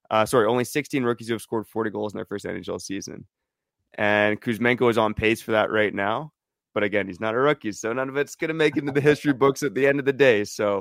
Uh, sorry, only 16 rookies who have scored 40 goals in their first NHL season. And Kuzmenko is on pace for that right now. But again, he's not a rookie, so none of it's going to make into the history books at the end of the day. So